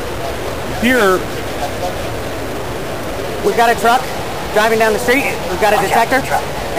here, we've got a truck driving down the street, we've got a detector,